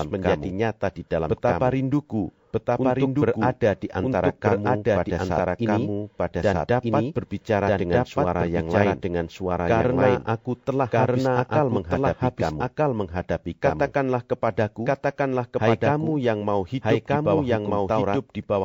menjadi nyata di dalam kamu. Betapa rinduku untuk berada di antara kamu pada saat ini dan dapat berbicara dengan suara yang lain, karena aku telah habis akal menghadapi kamu. Katakanlah kepadaku, hai kamu yang mau hidup di bawah